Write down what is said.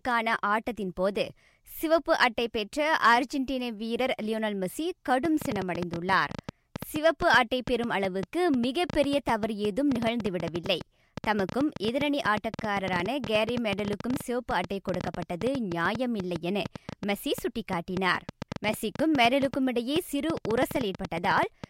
ஆட்டத்தின் போது சிவப்பு அட்டை பெற்ற அர்ஜென்டினா வீரர் லியோனல் மெஸ்ஸி கடும் சினமடைந்துள்ளார் சிவப்பு அட்டை பெறும் அளவுக்கு மிகப்பெரிய தவறு ஏதும் நிகழ்ந்துவிடவில்லை தமக்கும் எதிரணி ஆட்டக்காரரான கேரி மெடலுக்கும் சிவப்பு அட்டை கொடுக்கப்பட்டது நியாயமில்லை என மெஸ்ஸி சுட்டிக்காட்டினார் மெஸ்ஸிக்கும் மெடலுக்கும் இடையே சிறு உரசல் ஏற்பட்டதால்